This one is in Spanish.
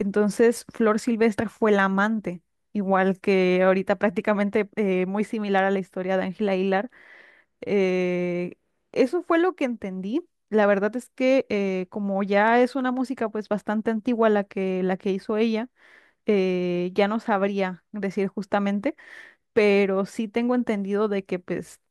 Entonces, Flor Silvestre fue la amante, igual que ahorita prácticamente eh, muy similar a la historia de Ángela Hilar. Eh, eso fue lo que entendí. La verdad es que eh, como ya es una música pues bastante antigua la que, la que hizo ella, eh, ya no sabría decir justamente, pero sí tengo entendido de que pues